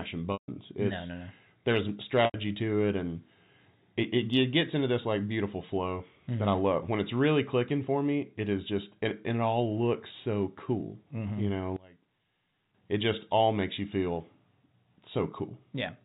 buttons. It's, no, no, no. There's strategy to it, and it, it, it gets into this like beautiful flow mm-hmm. that I mm-hmm. love. When it's really clicking for me, it is just, it, and it all looks so cool. Mm-hmm. You know, like it just all makes you feel so cool. Yeah,